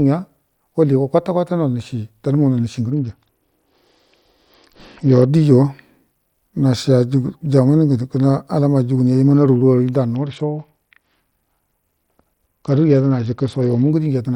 ngiya wuligo kwata kwata nol nishija danmu nol nishi gərəmja yo dijo nashiya jugu jain an ngə alama jugunia imanə aruro aru dannorəsho karə yedəna jikə yo mungə dingə yedəna